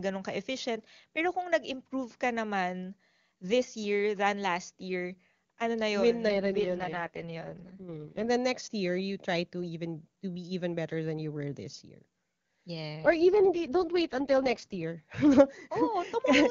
ganun ka-efficient. Pero kung nag-improve ka naman this year than last year, ano na yun, win na, rin win yun na eh. natin yun. Hmm. And then next year, you try to even to be even better than you were this year. Yes. Or even hindi, don't wait until next year. Oo, oh, tomorrow